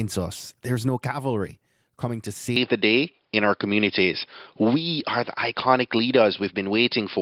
us there's no cavalry coming to save the day in our communities. We are the iconic leaders we've been waiting